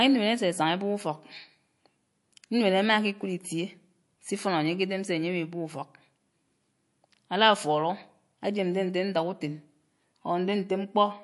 inuen ése sanga ebób ufók. Inuen ámá ki'kud itie sifon anyé k'idem seh anyé anwi bób ufok, Ála fòló ajem nde nte ñdaak uten or nde nte mkpó